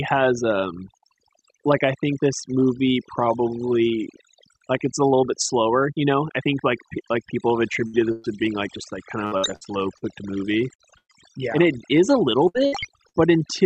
has um like I think this movie probably like it's a little bit slower, you know? I think like p- like people have attributed this to being like just like kind of like a slow cooked movie. Yeah. And it is a little bit, but